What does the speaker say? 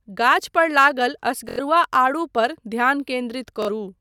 गाछ पर लागल असगरुआ आड़ू पर ध्यान केन्द्रित करू।